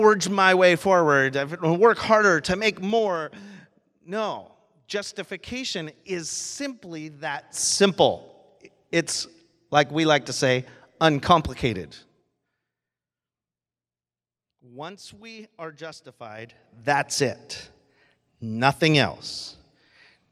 forge my way forward, work harder to make more. No, justification is simply that simple. It's like we like to say, uncomplicated. Once we are justified, that's it, nothing else.